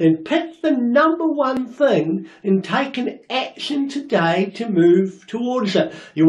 then pick the number one thing and take an action today to move towards it. You